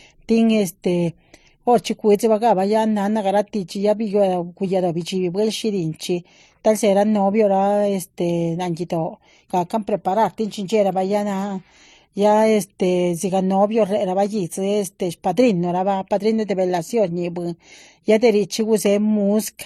tin este horchxí cuidxi bah gahbah ya han náha garatih chxí guyalóho bidxíbih buehl shirin, tal dzéhera novio ah este láhan guido´, gahcan preparar tin chin. dxierabah ya ya este dzigah novio reherabah yíhdzi este shpadrinuh rah bah padrinuh de velación shñíhi bwín,. ya de richxí gudzéhe muscah